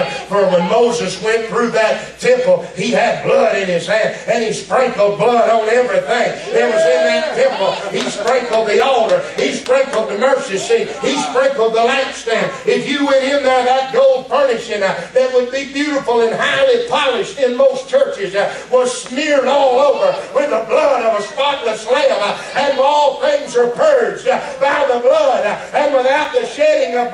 For when Moses went through that temple, he had blood in his hand, and he sprinkled blood on everything that was in that temple. He sprinkled the altar, he sprinkled the mercy seat, he sprinkled the lampstand. If you went in there, that gold furnishing uh, that would be beautiful and highly polished in most churches uh, was smeared all over with the blood of a spotless lamb and all things are purged by the blood, and without the shedding of